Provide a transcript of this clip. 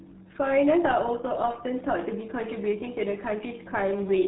foreigners are also often thought to be contributing to the country's crime rate